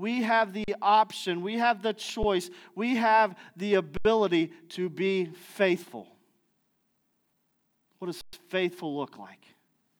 we have the option, we have the choice, we have the ability to be faithful. What does faithful look like?